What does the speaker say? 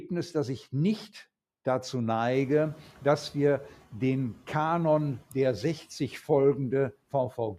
dass ich nicht dazu neige, dass wir den Kanon der 60 folgende VVG